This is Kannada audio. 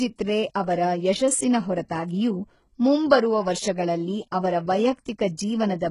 ರೇ ಅವರ ಯಶಸ್ಸಿನ ಹೊರತಾಗಿಯೂ, ಮುಂಬರುವ ವರ್ಷಗಳಲ್ಲಿ ಅವರ ವೈಯಕ್ತಿಕ ಜೀವನದ